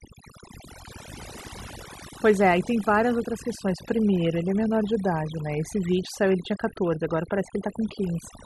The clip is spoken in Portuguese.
pois é, aí tem várias outras questões. Primeiro, ele é menor de idade, né? Esse vídeo saiu, ele tinha 14, agora parece que ele tá com 15.